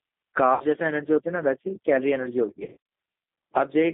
carb जैसा energy होती है ना वैसी कैलोरी एनर्जी होती है अब जे